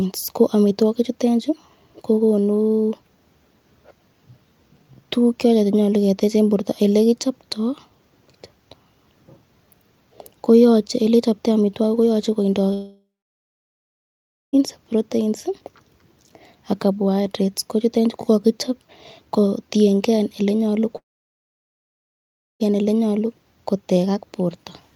ko amitwoki chutet chuu ko konuu tukuk choton chenyolu ketech en borto, elekichopto elekichopto amitwokichutet koyoche kotindo vitamins, proteins ak carbohydrates kochuton ko kokichop kotieng'e elenyolu elenyolu kotekak borto.